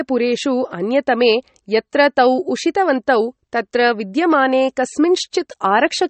पर्वतीयपुरेषु अन्यतमे, यत्र तौ उषितवन्तौ, तत्र विद्यमाने कस्मिँश्चित्